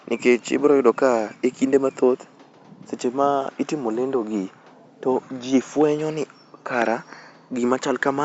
nikech ibroyudo ka e kinde mathoth seche ma itimo lendo gi to jii fwenyo ni kara gima chal kamae